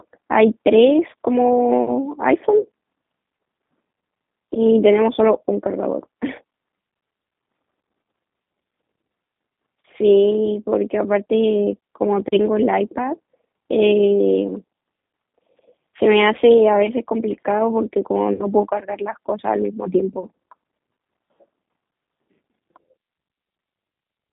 hay tres como iPhone y tenemos solo un cargador. Sí, porque aparte, como tengo el iPad, eh, Se me hace a veces complicado porque como no puedo cargar las cosas al mismo tiempo.